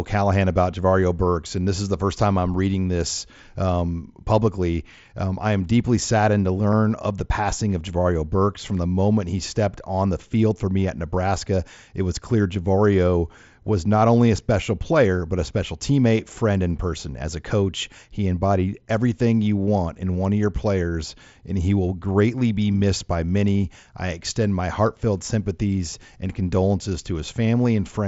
Callahan about Jaivorio Burkes, and this is the first time I'm reading this um, publicly. Um, I am deeply saddened to learn of the passing of Jaivorio Burkes. From the moment he stepped on the field for me at Nebraska, it was clear Jaivorio was not only a special player, but a special teammate, friend, and person. As a coach, he embodied everything you want in one of your players, and he will greatly be missed by many. I extend my heartfelt sympathies and condolences to his family and